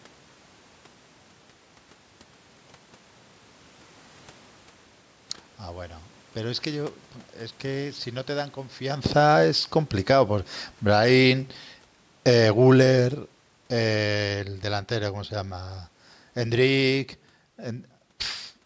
Ah, bueno, pero es que yo, es que si no te dan confianza es complicado. Pues Brahim, Eh, Guller, eh, el delantero, ¿cómo se llama? Hendrik. en- pf,